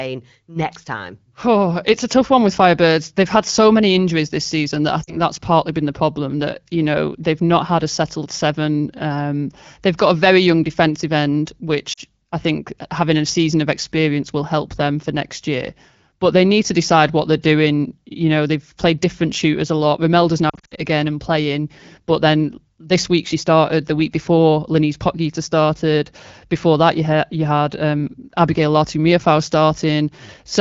next time? Oh, it's a tough one with Firebirds. They've had so many injuries this season that I think that's partly been the problem. That you know they've not had a settled seven. Um, they've got a very young defensive end, which I think having a season of experience will help them for next year. But they need to decide what they're doing. You know, they've played different shooters a lot. Romelda's now fit again and playing, but then this week she started. The week before, Lenize Potgieter started. Before that, you had you had um, Abigail Latumia starting.